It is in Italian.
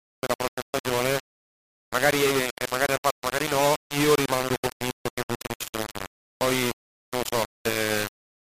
per la prossima stagione, magari, eh, eh magari l'hanno fatto, magari no, io rimango convinto che Vucevic se ne andrà. Poi, non lo so, ehm,